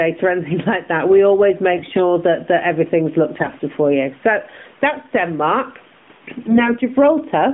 date or anything like that. We always make sure that, that everything's looked after for you. So that's Denmark. Now, Gibraltar.